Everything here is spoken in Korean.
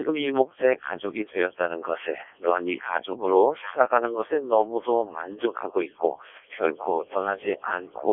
지금 이 목자의 가족이 되었다는 것에 또한 이 가족으로 살아가는 것에 너무도 만족하고 있고 결코 떠나지 않고